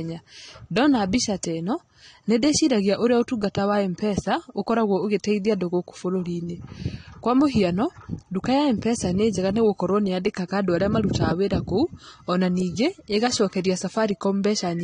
Kenya. Ndona mbica teno, nĩndĩciragia ũrĩa ũtungata wa Mpesa ũkoragwo ũgĩteithia andũ gũũkũ bũrũri-inĩ. Kwa mũhiano, nduka ya Mpesa nĩ njega nĩgũkorwo nĩyandĩkaga andũ arĩa marutaga wĩra kũu, ona ningĩ ĩgacokeria safaricom mbeca